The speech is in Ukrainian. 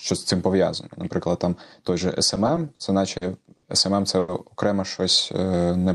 з цим пов'язано. Наприклад, там той же СММ, ем ем, це наче СММ ем це окремо щось е, не